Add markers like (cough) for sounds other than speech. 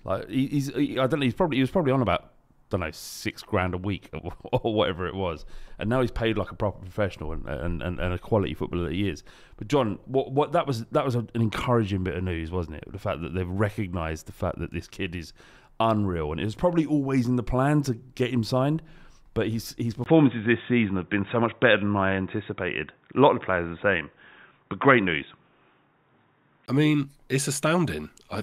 Like he's he, I don't know he's probably he was probably on about I don't know six grand a week or, (laughs) or whatever it was, and now he's paid like a proper professional and and, and, and a quality footballer that he is. But John, what what that was that was an encouraging bit of news, wasn't it? The fact that they've recognised the fact that this kid is unreal, and it was probably always in the plan to get him signed. But his his performances this season have been so much better than I anticipated. A lot of players the same, but great news. I mean, it's astounding, if